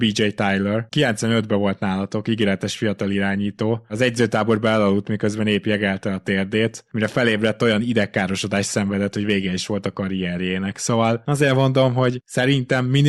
BJ Tyler. 95-ben volt nálatok, ígéretes fiatal irányító. Az egyzőtábor elaludt, miközben épp jegelte a térdét, mire felébredt olyan idegkárosodás szenvedett, hogy vége is volt a karrierjének. Szóval azért mondom, hogy szerintem minél